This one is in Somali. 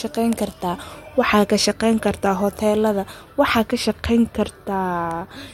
shaqaynikartah. waxaa kaa shqaynikartah. hotelada. waxaa kaa shaqayni gartah.